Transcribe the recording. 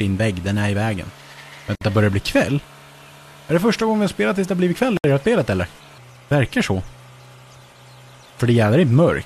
din vägg, den är i vägen. Vänta, börjar det bli kväll? Är det första gången vi har spelat tills det har blivit kväll i det här spelet eller? Verkar så. För det jävlar är mörkt.